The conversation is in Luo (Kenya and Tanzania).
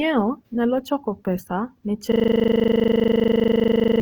nyalo choko pesa ne chenro ji.